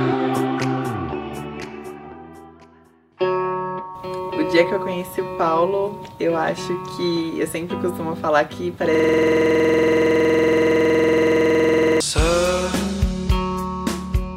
O dia que eu conheci o Paulo, eu acho que eu sempre costumo falar que parece